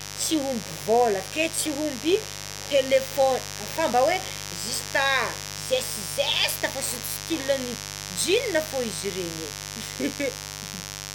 tsy omby vola ke tsy omby telefogna fa mba hoe zista zeszesta fogna stilstily jeans fogna izy io regny é.